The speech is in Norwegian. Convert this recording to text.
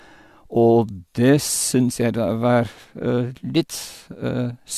Og det syns jeg da var litt